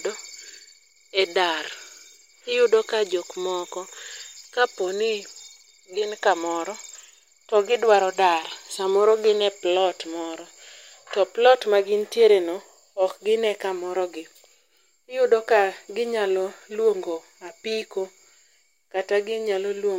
e dar. Iyudo ka jok moko kapo ni gin kamoro to gidwaro dar. Samoro gin e plot moro, to plot ma gintiere no ok gine ka morogi. Iyudo ka ginyalo luongo apoko. Kata ginyalo